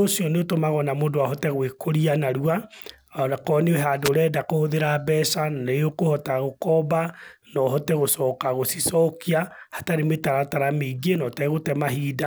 ũcio nĩũtũmaga ona mũndũ ahote gũĩkũria narua, onakorũo wĩ handũ ũrenda kũhũthĩra mbeca, nĩũkũhota gũkomba, naũhote gũcoka gũcicokia, hatarĩ mĩtaratara mĩingĩ na ũtegũte mahinda,